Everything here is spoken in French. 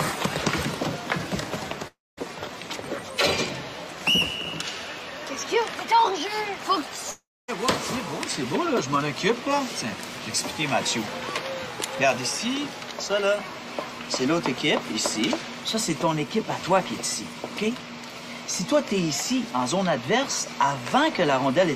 en jeu, faut que tu saches. eh, ouais, c'est bon, c'est beau, là, je m'en occupe, là. Tiens, j'ai expliqué Mathieu. Regarde ici, ça, là, c'est l'autre équipe, ici. Ça, c'est ton équipe à toi qui est ici, OK? Si toi, tu es ici, en zone adverse, avant que la rondelle ait